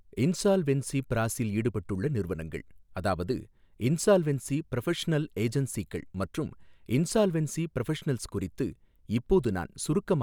insolvency பிராசஸில் ஈடுபட்டுள்ள நிறுவனங்கள் அதாவது இன்சால்வென்ஸி ப்ரொஃபஷனல் ஏஜன்சீகள் மற்றும் இன்சால்வென்ஸி ப்ரொஃபஷனல்ஸ் குறித்து இப்போது நான் சுருக்கமாக